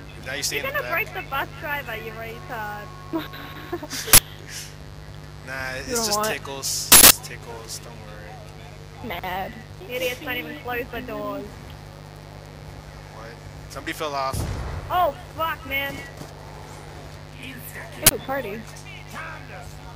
If now you stay You're in gonna the break the bus driver, you retard. nah, it's just tickles. It's tickles, don't worry mad. The idiots can't even close the doors. What? Somebody fell off. Oh, fuck, man. Ooh, party.